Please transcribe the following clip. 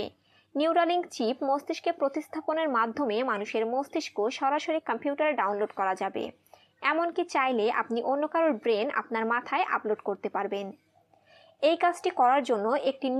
Neuralink chip মস্তিষ্কে প্রতিস্থাপনের মাধ্যমে মানুষের মস্তিষ্ক সরাসরি কম্পিউটারে ডাউনলোড করা যাবে এমনকি চাইলে আপনি অন্য কারোর ব্রেন আপনার মাথায় আপলোড করতে পারবেন এই কাজটি করার জন্য একটি